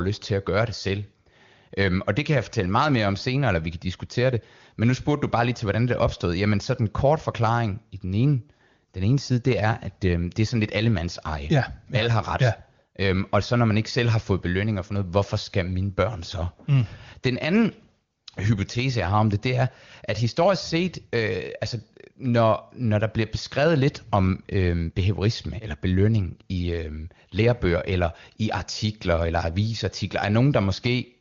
lyst til at gøre det selv. Øhm, og det kan jeg fortælle meget mere om senere, eller vi kan diskutere det. Men nu spurgte du bare lige til, hvordan det opstod. Jamen, så den kort forklaring i den ene, den ene side, det er, at øhm, det er sådan lidt allemands ej. Ja, ja, Alle har ret. Ja. Øhm, og så når man ikke selv har fået belønninger for noget, hvorfor skal mine børn så? Mm. Den anden hypotese, jeg har om det, det er, at historisk set, øh, altså når, når der bliver beskrevet lidt om øh, behaviorisme eller belønning i øh, lærebøger eller i artikler eller avisartikler, er nogen, der måske